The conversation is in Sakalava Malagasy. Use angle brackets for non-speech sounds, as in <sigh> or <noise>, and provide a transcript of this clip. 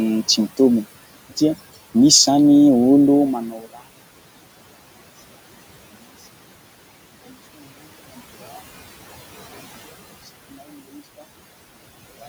tsy mitombina satria misy zany olo manao raha <hesitation> tsy ampiheverana mihitsy fa misy koa gn'olo manao raha azo leferina satria tsy kinainy le izy fa tonga tonga hoazy